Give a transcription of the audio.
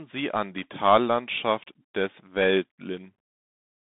sie an die Tallandschaft des Veltlin.